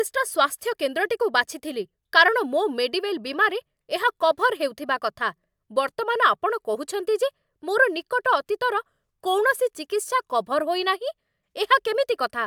ସ୍ୱାସ୍ଥ୍ୟ କେନ୍ଦ୍ରଟିକୁ ବାଛିଥିଲି, କାରଣ ମୋ 'ମେଡିୱେଲ୍' ବୀମାରେ ଏହା କଭର୍ ହେଉଥିବା କଥା। ବର୍ତ୍ତମାନ ଆପଣ କହୁଛନ୍ତି ଯେ ମୋର ନିକଟ ଅତୀତର କୌଣସି ଚିକିତ୍ସା କଭର୍ ହୋଇନାହିଁ ? ଏହା କେମିତି କଥା!